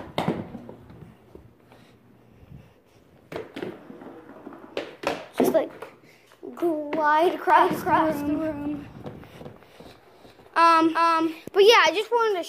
Just like glide across the room. Um, but yeah, I just wanted to